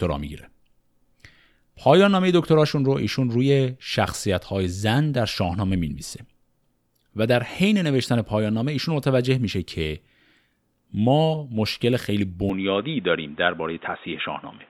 دکترا میگیره. پایان نامه دکتراشون رو ایشون روی شخصیت های زن در شاهنامه مینویسه و در حین نوشتن پایان نامه ایشون متوجه میشه که ما مشکل خیلی بنیادی داریم درباره تصحیح شاهنامه